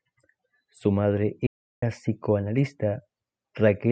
Su madre es la psicoanalista Raquel